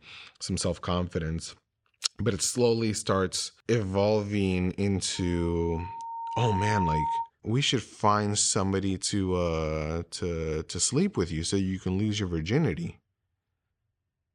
some self-confidence. But it slowly starts evolving into oh man, like we should find somebody to uh to to sleep with you so you can lose your virginity.